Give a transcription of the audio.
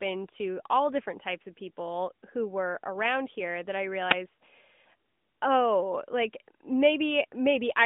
open to all different types of people who were around here that I realized oh, like maybe maybe